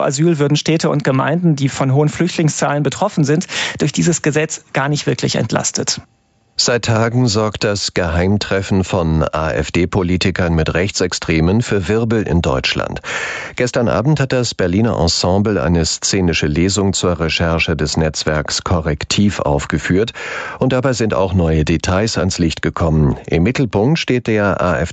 Asyl würden Städte und Gemeinden, die von hohen Flüchtlingszahlen betroffen sind, durch dieses Gesetz gar nicht wirklich entlastet. Seit Tagen sorgt das Geheimtreffen von AfD-Politikern mit Rechtsextremen für Wirbel in Deutschland. Gestern Abend hat das Berliner Ensemble eine szenische Lesung zur Recherche des Netzwerks Korrektiv aufgeführt und dabei sind auch neue Details ans Licht gekommen. Im Mittelpunkt steht der